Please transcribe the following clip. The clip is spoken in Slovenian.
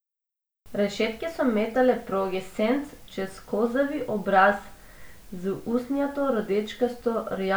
Rešetke so metale proge senc čez kozavi obraz z usnjato, rdečkasto